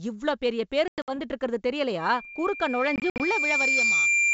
இவ்ளோ பெரிய பேருந்து வந்துட்டு இருக்கறது தெரியலயா... குறுக்கே நுழைஞ்சு உள்ளே விழ வர்றியேமா...